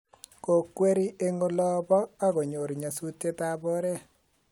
ko kweri eng ola puh ako nyor nyasutiet ab oret